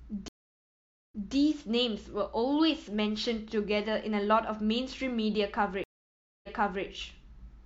these names were always mentioned together in a lot of mainstream media coverage